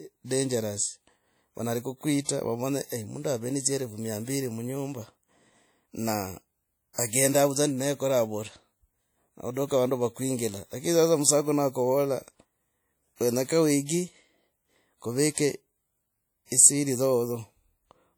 dangerous. Vanyera kukwita vamanya eeh mundu oyu ave dzielfu mia mbiri munyumba na agenda vudza na nekora avura na aduka vandu vakuhingila lakini sasa musakuru nakuvda wenyaka wegi. kuvika esiri dzodzo.